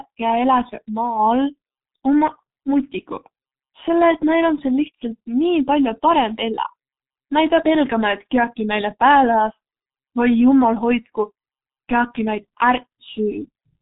kiä eläseq maa all, ommaq mutiguq. Selle et näil om sääl lihtsält nii pall'o parõmb elläq. Nä ei piäq pelgämä, et kiäki näile pääle ast, vai, jummal hoitkuq, kiäki näid ärq süü.